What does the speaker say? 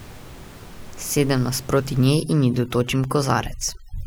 Sedem nasproti nje in ji dotočim v kozarec.